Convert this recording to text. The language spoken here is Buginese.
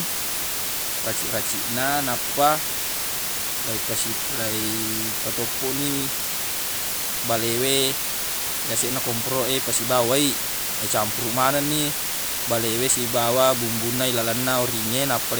raciq-raciq na nappaq leipasi- leipatoppoq ni balewe yaseq na komporoq e ipasiba wai leicampuruq manenni balewe sibawa bumbunna ilalenna oringnge nappa